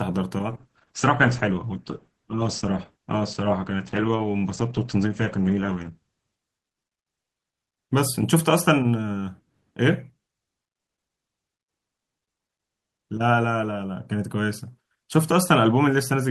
حضرتها الصراحه كانت حلوه وت... اه الصراحه اه الصراحه كانت حلوه وانبسطت والتنظيم فيها كان جميل قوي يعني بس انت شفت اصلا آه، ايه لا لا لا لا كانت كويسة شفت أصلا الألبوم اللي لسه نازل